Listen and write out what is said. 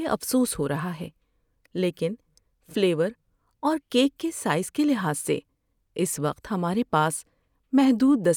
افسوس ہو رہا ہے، لیکن فلیور اور کیک کے سائز کے لحاظ سے اس وقت ہمارے پاس محدود